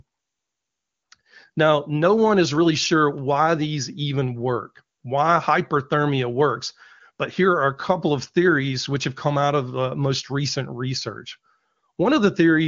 Now, no one is really sure why these even work, why hyperthermia works. But here are a couple of theories which have come out of the uh, most recent research. One of the theories